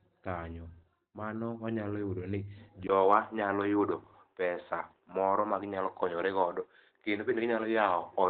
kanyo. Mano wanyalo yudo ni jowa nyalo yudo pesa moro ma ginyalo konyore godo, kendo be ginyalo yawo